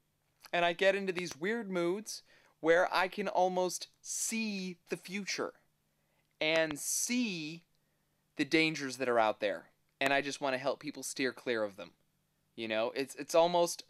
and I get into these weird moods where I can almost see the future and see the dangers that are out there. And I just want to help people steer clear of them. You know, it's it's almost